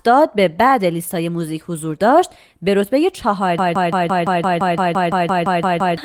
به بعد های موزیک حضور داشت به رتبه 14